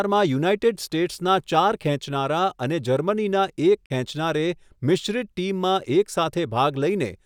ચારમાં યુનાઇટેડ સ્ટેટ્સના ચાર ખેંચનારા અને જર્મનીના એક ખેંચનારે મિશ્રિત ટીમમાં એકસાથે ભાગ લઈને